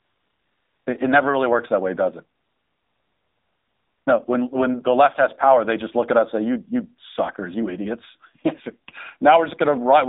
It, it never really works that way, does it? No, when when the left has power, they just look at us and say, "You you suckers, you idiots." now we're just gonna we're